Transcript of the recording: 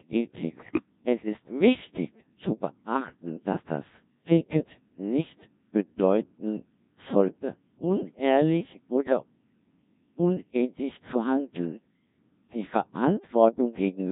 Ethik. Es ist wichtig zu beachten, dass das Fake It nicht bedeuten sollte, unehrlich oder unethisch zu handeln. Die Verantwortung gegenüber